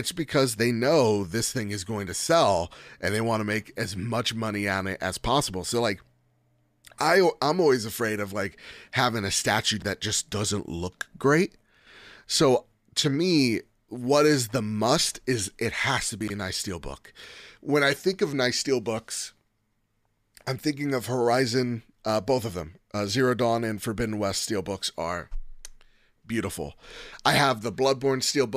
It's because they know this thing is going to sell and they want to make as much money on it as possible. So, like, I, I'm always afraid of like having a statue that just doesn't look great. So, to me, what is the must is it has to be a nice steel book. When I think of nice steel books, I'm thinking of Horizon, uh, both of them, uh, Zero Dawn and Forbidden West steelbooks are beautiful. I have the Bloodborne steelbook,